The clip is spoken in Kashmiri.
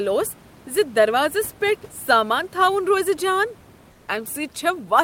اوس ز دروازس پیٹھ سامانہٕ تھاون روز جان؟ امہ سۭتۍ چھےٚ وتھ